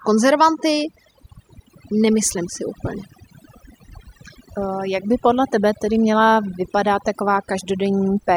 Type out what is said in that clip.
konzervanty, nemyslím si úplně. Eh, jak by podle tebe tedy měla vypadat taková každodenní